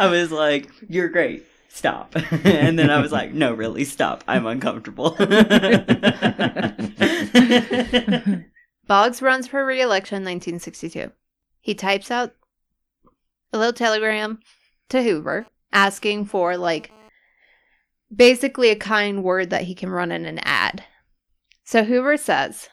was like, you're great stop. and then I was like, no, really, stop. I'm uncomfortable. Boggs runs for re election 1962. He types out a little telegram to Hoover asking for, like, basically a kind word that he can run in an ad. So Hoover says,